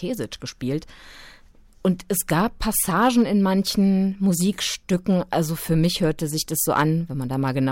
Tesic gespielt. Und es gab Passagen in manchen Musikstücken, also für mich hörte sich das so an, wenn man da mal genauer